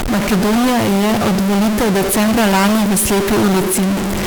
Makedonija je od volitev decembra lani v slepi ulici.